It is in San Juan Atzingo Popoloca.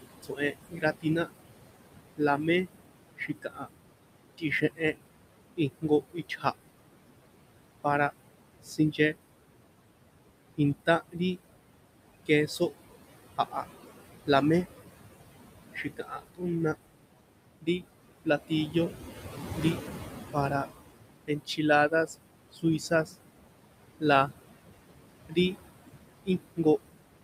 tso̱hen gratinar la mé xi̱kaha tꞌixenhen ijnko itja̱ para sinche inta ri queso jaha la mé xi̱kaha tꞌóna ri platillo ri para enchladas suizas la ri íjnko